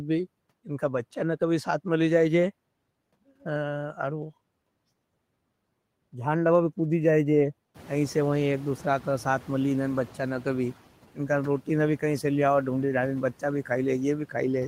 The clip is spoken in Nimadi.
भी। उनका बच्चा न कभी साथ मली जायेजे जहान डबबे पूदी जायेजे आईंसे वोही एक दुसरा कर साथ मली न बच्चा न कभी उनका रोटी न भी कहीं से लिया। और दुन्दी रहें बच्चा भी खाई लेगे ये भी खाई लेगे।